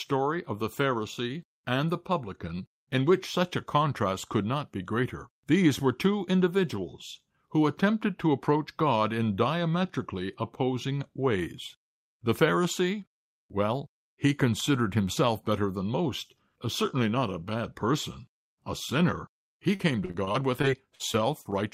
story of the Pharisee and the publican, in which such a contrast could not be greater. These were two individuals who attempted to approach God in diametrically opposing ways. The Pharisee, well, he considered himself better than most, uh, certainly not a bad person a sinner, he came to God with a self righteous